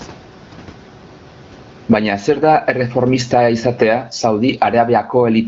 Baina zer da erreformista izatea Saudi Arabiako